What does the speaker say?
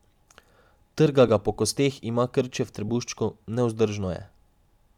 Trga ga po kosteh, ima krče v trebuščku, nevzdržno je.